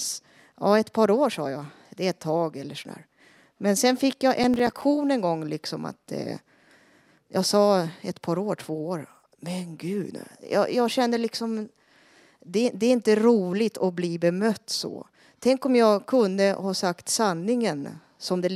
Ja, ett par år sa jag. Det är ett tag eller sådär. Men sen fick jag en reaktion en gång liksom att eh, jag sa ett par år, två år. Men gud, jag, jag kände liksom det, det, är inte roligt att bli bemött så. Tänk om jag kunde ha sagt sanningen som det